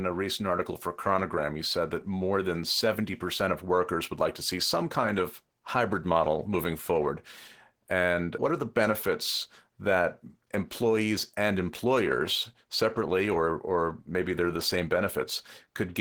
a recent article for Chronogram. You said that more than 70% of workers would like to see some kind of hybrid model moving forward. And what are the benefits that employees and employers separately or or maybe they're the same benefits could